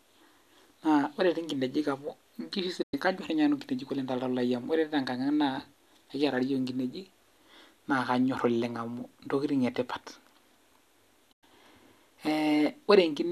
naa ore ti nkinejik amu inkishu sidan kanyor inye nanu nkinejik oleng toltau lai amu ore te nkang' ang' naa, ekiata ti yiok inkinejik, naa kanyor oleng amu intokiting etipat. Ore enkine,